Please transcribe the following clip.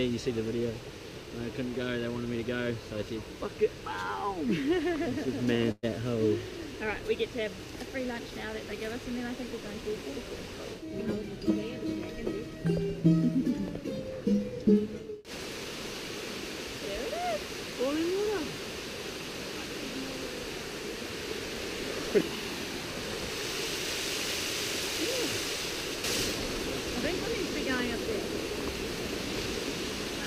You see the video. I couldn't go. They wanted me to go, so I said, "Fuck it, wow!" Superman that hole. All right, we get to have a free lunch now that they give us, and then I think we're going to.